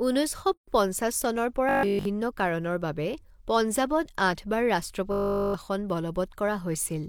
ঊনৈছ শ পঞ্চাছ চনৰ পৰা বিভিন্ন কাৰণৰ বাবে পঞ্জাবত আঠবাৰ ৰাষ্ট্ৰপতিৰ শাসন বলৱৎ কৰা হৈছিল।